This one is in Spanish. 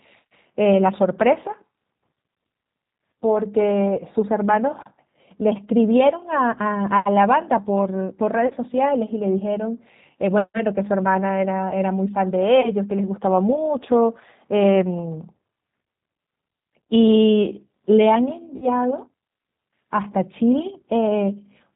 eh, la sorpresa porque sus hermanos le escribieron a, a- a la banda por, por redes sociales y le dijeron, eh, bueno, que su hermana era, era muy fan de ellos, que les gustaba mucho, em, y le han enviado hasta Chile eh,